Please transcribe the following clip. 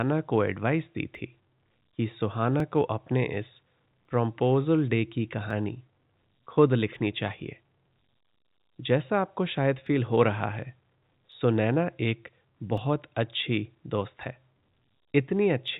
को एडवाइस दी थी कि सुहाना को अपने इस प्रम्पोजल डे की कहानी खुद लिखनी चाहिए जैसा आपको शायद फील हो रहा है सुनैना एक बहुत अच्छी दोस्त है इतनी अच्छी